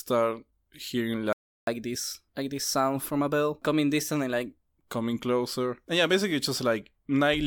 start hearing like this like this sound from a bell coming distant and like coming closer. And yeah, basically just like Knightley